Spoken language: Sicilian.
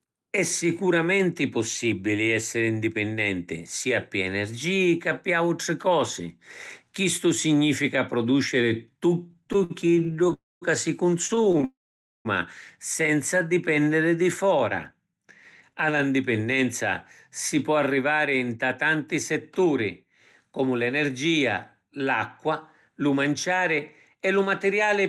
È sicuramenti possibili essiri ndipinnenti, sia pi energii ca pi autri cosi. Chistu significa produciri tuttu chiddu ca si cunsuma, senza dipenniri di fora. A la ndipinnenza si pò arrivari nta tanti setturi comu l’energia, l’acqua, lu manciari e li matiriali